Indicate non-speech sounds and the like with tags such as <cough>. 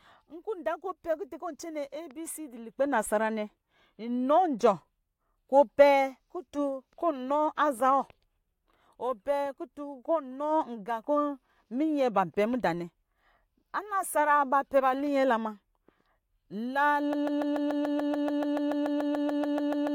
nkɔ ava kɔ ɔpɛ kutun kɔ ɔntsene a. B. C. D, lukpɛ nasara nɛ nu ɔɔɔ kɔɔ pɛ kutu kɔ ɔnɔ aza wɔ ɔnpɛ kutun kɔ ɔnɔ gankɔ minye banpɛ mada nɛ ana sara ba pɛ ba unyɛ la ma <unintelligible> ba ma